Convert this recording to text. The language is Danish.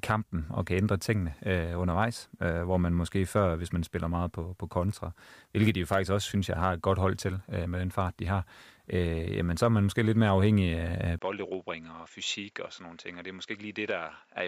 kampen og kan ændre tingene øh, undervejs, øh, hvor man måske før, hvis man spiller meget på, på kontra, hvilket de jo faktisk også synes, jeg har et godt hold til øh, med den fart, de har, øh, jamen så er man måske lidt mere afhængig af bolderobring og fysik og sådan nogle ting, og det er måske ikke lige det, der er i